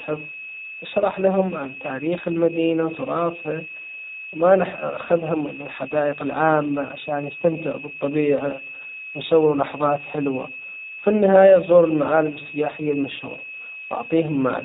للمتحف أشرح لهم عن تاريخ المدينةو تراثها ما اخذهم الحدائق العامة عشان يستمتعوا بالطبيعة. ويصوروا لحظات حلوة وفي النهاية أزور المعالم السياحية المشهورة واعطيهم